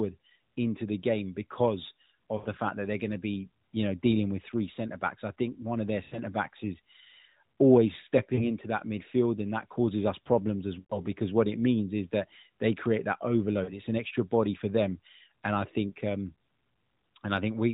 into the game because of the fact that they're going to be, you know, dealing with three centre backs. I think one of their centre backs is always stepping into that midfield and that causes us problems as because what it means is that they create that overload. It's an extra body for them and I think um and I think we